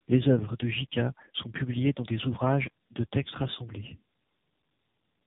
Les œuvres de Gjika sont publiées dans des ouvrages de textes rassemblés.